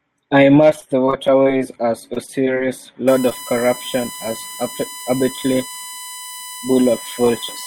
I immerse the waterways as Osiris, Lord of corruption, as Adjety, bull of vultures.